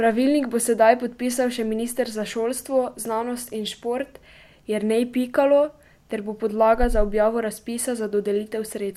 Pravilnik bo sedaj podpisal še minister za šolstvo, znanost in šport Jernej Pikalo ter bo podlaga za objavo razpisa za dodelitev